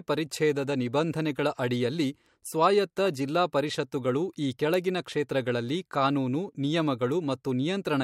ಪರಿಚ್ಛೇದದ ನಿಬಂಧನೆಗಳ ಅಡಿಯಲ್ಲಿ, ಸ್ವಾಯತ್ತ ಜಿಲ್ಲಾ ಪರಿಷತ್ತುಗಳು ಈ ಕೆಳಗಿನ ಕ್ಷೇತ್ರಗಳಲ್ಲಿ ಕಾನೂನು, ನಿಯಮಗಳು ಮತ್ತು ನಿಯಂತ್ರಣಗಳನ್ನು